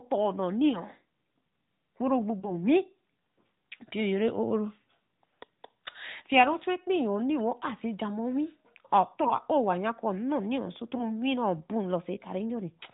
tor nonce yo, wa ro gbogbo owin, mpio yo ra ororo, fieru chu ekpii yoni ah see jama owin, otora owo wa are bu lasekari njo. mpio yan